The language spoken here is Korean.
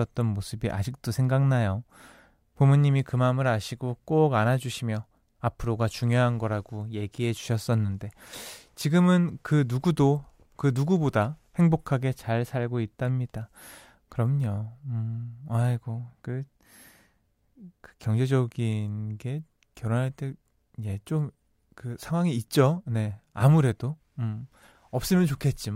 있었던 모습이 아직도 생각나요. 부모님이 그 마음을 아시고 꼭 안아주시며 앞으로가 중요한 거라고 얘기해 주셨었는데 지금은 그 누구도 그 누구보다 행복하게 잘 살고 있답니다. 그럼요. 음, 아이고, 그, 그 경제적인 게 결혼할 때, 예, 좀그 상황이 있죠. 네. 아무래도 음. 없으면 좋겠지만